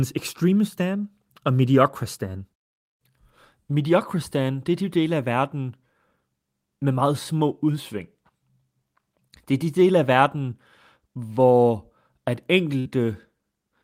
Extremistan og Mediocristan. Mediocristan, det er de dele af verden med meget små udsving. Det er de dele af verden, hvor at enkelte